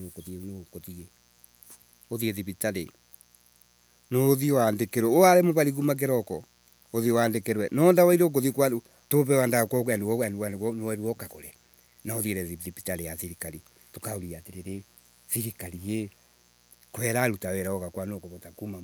kuthii na ukuthii, uthii riritari, ni uthii wandikirwe, ware muvari kuma kiraoko, uthii wandikirwe, no dawa iria kuthii kwa turewa dawa ko- u- ko nuwerirwe ukagure na wathii riritari ya thirikari turauria ri, thirikari I, ko iraruta wira u ugakorwa ni ukurota kuma